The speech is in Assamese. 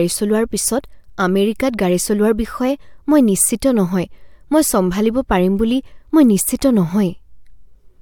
চলোৱাৰ পিছত আমেৰিকাত গাড়ী চলোৱাৰ বিষয়ে মই নিশ্চিত নহয়। মই চম্ভালিব পাৰিম বুলি মই নিশ্চিত নহয়।